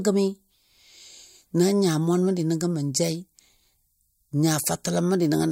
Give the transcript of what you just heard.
gəmi, nan nya mwan məndi nən gɔ mə jai, n nya fatəlam məndi nəngɔ